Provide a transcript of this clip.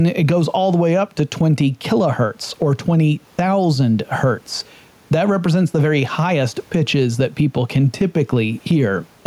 it goes all the way up to 20 kilohertz or 20,000 hertz. That represents the very highest pitches that people can typically hear.